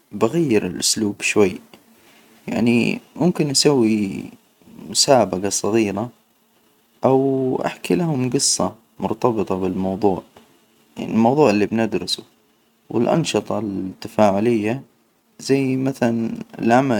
بغير الأسلوب شوي، يعني ممكن نسوي مسابجة صغيرة. أو أحكي لهم جصة مرتبطة بالموضوع، يعني الموضوع إللي بندرسه والأنشطة التفاعلية زي مثلا العمل